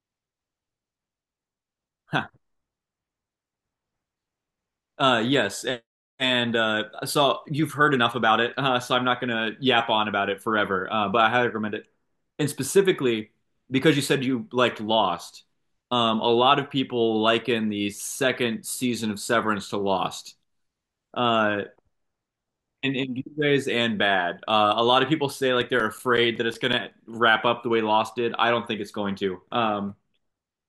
Uh, yes, a- and uh, so you've heard enough about it, uh, so I'm not gonna yap on about it forever. Uh, but I highly recommend it, and specifically because you said you liked Lost. Um, a lot of people liken the second season of Severance to Lost, uh, in in good ways and bad. Uh, a lot of people say like they're afraid that it's gonna wrap up the way Lost did. I don't think it's going to. Um,